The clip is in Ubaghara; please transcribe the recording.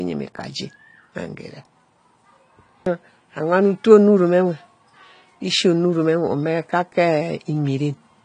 ase make kibba aj́e mme ngire, awan utu onerum ewe. íshi onurum imme kakai îmeren.